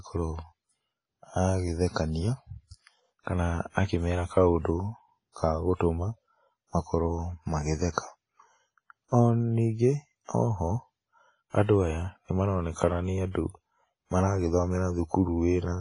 agĩkĩorwo agĩthekanĩa kana akĩmera kaũndũ ga gũtũma makorwo magĩtheka. O nĩngĩ oho andũ aya nĩmaraonekana nĩ andũ maragĩthomera thukuru wĩna